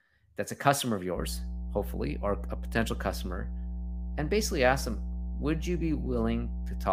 That's a customer of yours, hopefully, or a potential customer, and basically ask them, would you be willing to talk